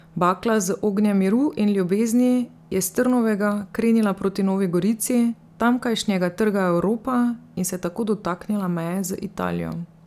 Bakla z ognjem miru in ljubezni je s Trnovega krenila proti Novi Gorici, tamkajšnjega Trga Evropa in se tako dotaknila meje z Italijo.